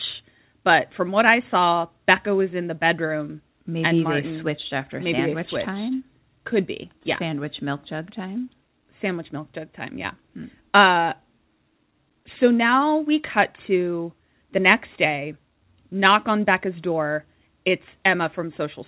But from what I saw, Becca was in the bedroom. Maybe and Martin, they switched after maybe sandwich switched. time. Could be. Yeah. Sandwich milk jug time. Sandwich milk jug time. Yeah. Hmm. Uh, so now we cut to the next day. Knock on Becca's door. It's Emma from social